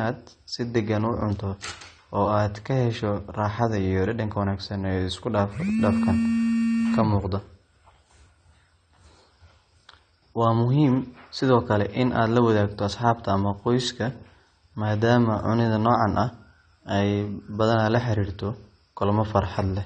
aad si dagan u cunto oo aad ka hesho raaxada iyo dhadhanka wanaagsan ee isku dhafkaan ka muuqda. Waa muhiim sidoo kale in aad la wadaagto asxaabta ama qoyska, maadaama cunidda noocan ah ay badanaa la xiriirto kulammo farxad leh.